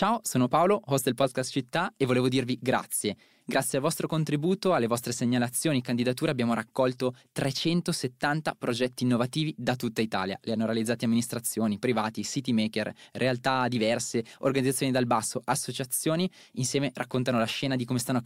Ciao, sono Paolo, host del podcast Città e volevo dirvi grazie. Grazie al vostro contributo, alle vostre segnalazioni e candidature abbiamo raccolto 370 progetti innovativi da tutta Italia. Li hanno realizzati amministrazioni, privati, city maker, realtà diverse, organizzazioni dal basso, associazioni, insieme raccontano la scena di come stanno